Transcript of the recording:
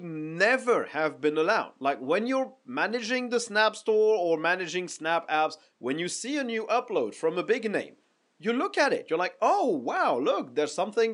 never have been allowed. Like when you're managing the Snap Store or managing Snap apps, when you see a new upload from a big name, you look at it, you're like, oh wow, look, there's something